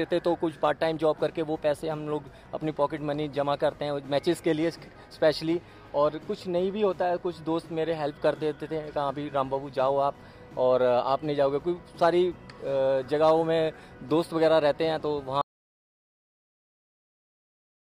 रहते तो कुछ पार्ट टाइम जॉब करके वो पैसे हम लोग अपनी पॉकेट मनी जमा करते हैं मैचेस के लिए स्पेशली और कुछ नहीं भी होता है कुछ दोस्त मेरे हेल्प कर देते थे कहाँ भी राम बाबू जाओ आप और आप नहीं जाओगे कोई सारी जगहों में दोस्त वगैरह रहते हैं तो वहाँ